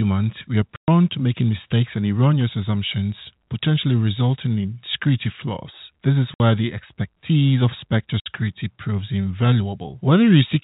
humans, we are prone to making mistakes and erroneous assumptions potentially resulting in security flaws. This is where the expertise of Spektr Security proves invaluable. Whether you're seeking